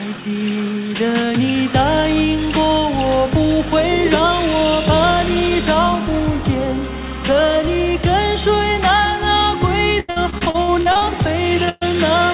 还记得你答应过我，不会让我把你找不见。可你跟随那啊，归的候鸟飞得那